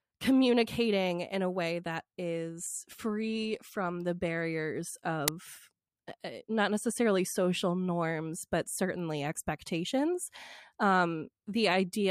communicating in a way that is free from the barriers of Eh, not necessarily social norms, but certainly expectations. Um, the idea